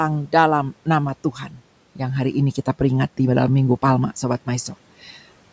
datang dalam nama Tuhan. Yang hari ini kita peringati dalam Minggu Palma, Sobat Maestro.